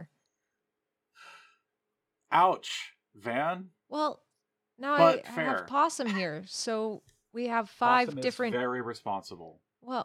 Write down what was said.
Ouch, Van. Well, now I have Possum here, so we have five different. very responsible. Well,